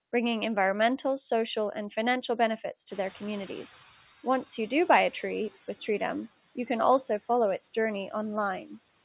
bringing environmental, social, and financial benefits to their communities. Once you do buy a tree with Treedom, you can also follow its journey online.